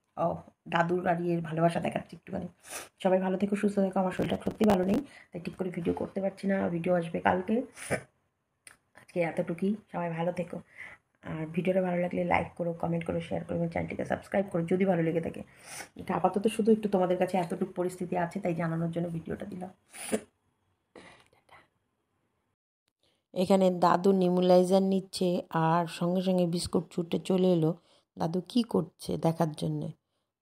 দাদুর এর ভালোবাসা দেখাচ্ছি একটুখানি সবাই ভালো থেকো সুস্থ থেকো আমার শরীরটা সত্যি ভালো নেই তাই ঠিক করে ভিডিও করতে পারছি না ভিডিও আসবে কালকে আজকে এতটুকুই সবাই ভালো থেকো আর ভিডিওটা ভালো লাগলে লাইক করো কমেন্ট করো শেয়ার করো এবং চ্যানেলটিকে সাবস্ক্রাইব করো যদি ভালো লেগে থাকে এটা আপাতত শুধু একটু তোমাদের কাছে এতটুকু পরিস্থিতি আছে তাই জানানোর জন্য ভিডিওটা দিলাম এখানে দাদু নিমুলাইজার নিচ্ছে আর সঙ্গে সঙ্গে বিস্কুট ছুটে চলে এলো দাদু কি করছে দেখার জন্যে